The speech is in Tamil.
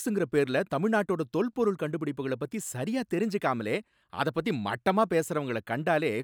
பேருல தமிழ்நாட்டோட தொல்பொருள் கண்டுபிடிப்புகள பத்தி சரியா தெரிஞ்சுக்காமலே அத பத்தி மட்டமா பேசுறவங்கள கண்டாலே